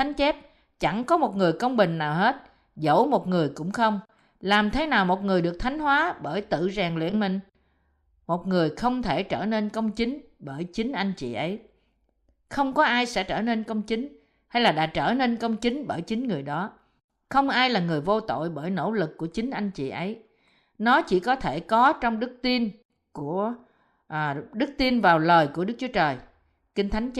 Thánh chép, chẳng có một người công bình nào hết, dẫu một người cũng không. Làm thế nào một người được thánh hóa bởi tự rèn luyện mình? Một người không thể trở nên công chính bởi chính anh chị ấy. Không có ai sẽ trở nên công chính hay là đã trở nên công chính bởi chính người đó. Không ai là người vô tội bởi nỗ lực của chính anh chị ấy. Nó chỉ có thể có trong đức tin của à, đức tin vào lời của Đức Chúa Trời. Kinh Thánh